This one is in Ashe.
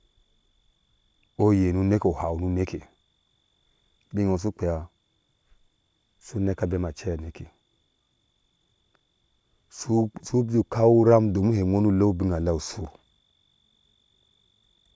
oye ŋu neke uhaau nu neke ubin ɛ ŋo su kpea neke abe ma aceli aneke su suju kau ram don. hɛŋo nu banu lea ubinalea shur